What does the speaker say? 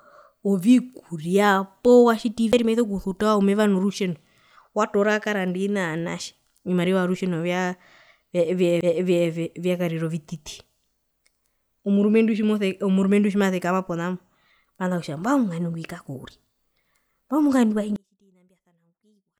ovikuria poo watjitivi mbiari amaviso kusuta omeva norutjeno watoora wakaranda ovina vyo vanatje ovimariva vyorutjeno vya vya karira ovititi omurumendu tjimoseka omurumendu tjimosekama ponambo mavaza kutja mbwae omukaendu ngwi kako uriri mbwae omukaendu wae ngetjita ovina mbiasanango